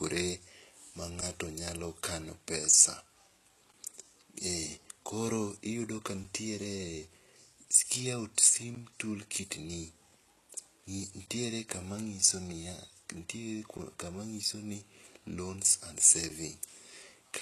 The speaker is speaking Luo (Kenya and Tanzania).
ma ng'ato nya kano e pesa koro iyudo ka nitiere ki iyawo sim tool kit ni nitiere ka ma ng'iso ni ya, nitiere kama ng'iso ni loans and savings